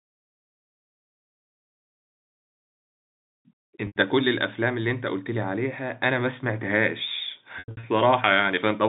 انت كل الافلام اللي انت قلت لي عليها انا ما سمعتهاش الصراحه يعني فانت